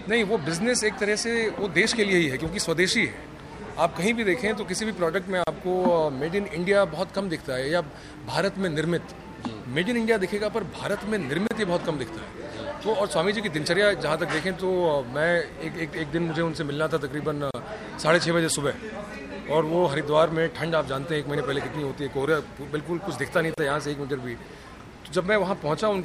नहीं वो बिजनेस एक तरह से वो देश के लिए ही है क्योंकि स्वदेशी है आप कहीं भी देखें तो किसी भी प्रोडक्ट में आपको मेड इन इंडिया बहुत कम दिखता है या भारत में निर्मित मेड इन इंडिया दिखेगा पर भारत में निर्मित ये बहुत कम दिखता है तो और स्वामी जी की दिनचर्या जहाँ तक देखें तो मैं एक एक, एक दिन मुझे उनसे मिलना था तकरीबन साढ़े छः बजे सुबह और वो हरिद्वार में ठंड आप जानते हैं एक महीने पहले कितनी होती है कोहरे बिल्कुल कुछ दिखता नहीं था यहाँ से एक मीटर भी तो जब मैं वहाँ पहुँचा उनके